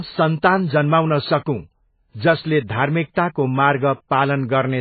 सन्तान जन्माउन सकूँ, जसले धार्मिकताको मार्ग पालन